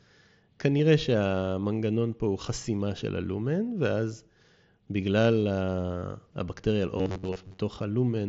כנראה שהמנגנון פה הוא חסימה של הלומן, ואז בגלל הבקטריאל אוברגרוף בתוך הלומן